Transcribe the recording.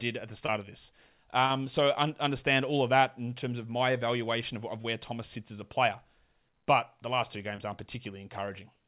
did at the start of this. Um, so un- understand all of that in terms of my evaluation of, of where Thomas sits as a player. But the last two games aren't particularly encouraging.